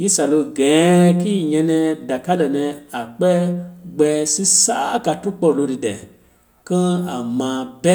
isa lo ge ki nyɛ nɛ dakalo nɛ a kpɛ gbɛ sisaa akaturkpɔ lo di dɛ, kɔ̄ a maa bɛ